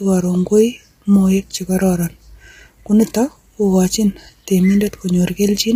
sikoroon koi moek chekororon. Konitook kokochin temindet kobyoor kelchin